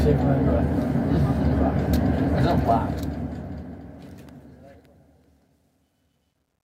Stop